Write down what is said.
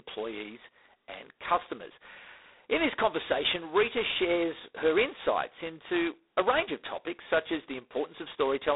employees and customers. In this conversation, Rita shares her insights into a range of topics such as the importance of storytelling,